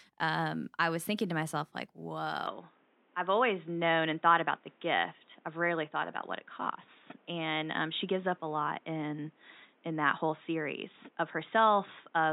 um, I was thinking to myself, like, whoa, I've always known and thought about the gift. I've rarely thought about what it costs. And um, she gives up a lot in in that whole series of herself, of